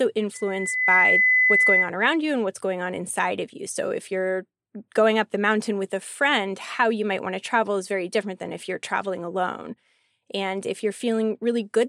influenced by what's going on around you and what's going on inside of you. So if you're going up the mountain with a friend, how you might want to travel is very different than if you're traveling alone. And if you're feeling really good